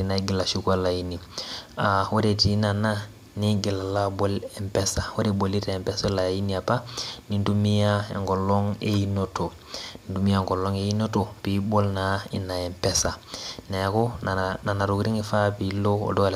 naigil ashuku eleaini aa ore etii kuna nigil alo abol empesa, ore ibloto enpesa elde likae aini nintumia enkolong einoto pibol naa inaempesa neaku nona tokitin ifaa piya olduka le